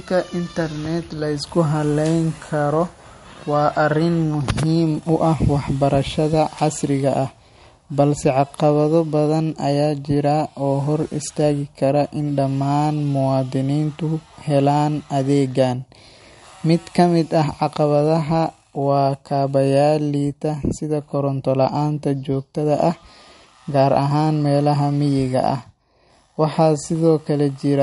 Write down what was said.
internet lisku haleyn karo wa arin muhim u ah wax barashatha casriga ah, balse caqabadha badhan ayajira oo hor istagi Kara in damaan muwadinintu helan adegan. Mid kamid ah caqabadhaha wa kabayal lita sithi karonta laanta jogtadha ah, gar ahaan melaha miiga ah. Waxa sithokale jira